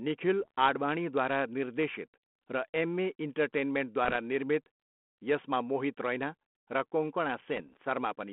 निखिल आडवाणीद्वारा निर्देशित र एम्मे इन्टरटेनमेन्टद्वारा निर्मित, यसमा मोहित रैना र कोङ्कणा सेन शर्मा पनि